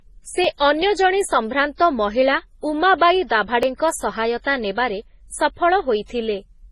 ସେ ଅନ୍ୟ ଜଣେ ସମ୍ଭ୍ରାନ୍ତ ମହିଳା ଉମାବାଇ ଦାଭାଡେଙ୍କ ସହାୟତା ନେବାରେ ସଫଳ ହୋଇଥିଲେ ।